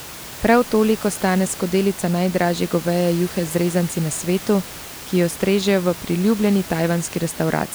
Prav toliko stane skodelica najdražje goveje juhe z rezanci na svetu, ki jo strežejo v priljubljeni tajvanski restavraciji.